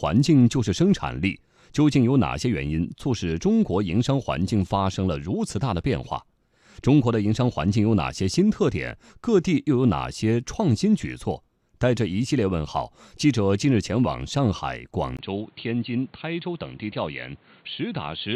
环境就是生产力，究竟有哪些原因促使中国营商环境发生了如此大的变化？中国的营商环境有哪些新特点？各地又有哪些创新举措？带着一系列问号，记者近日前往上海、广州、天津、台州等地调研，实打实